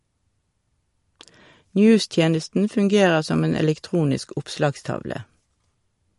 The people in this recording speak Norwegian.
News-tjenesten fungerer som en elektronisk oppslagstavle.